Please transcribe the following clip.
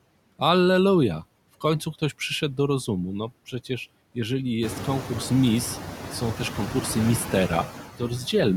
Alleluja! W końcu ktoś przyszedł do rozumu. No przecież jeżeli jest konkurs Miss, są też konkursy Mistera – to rozdzielmy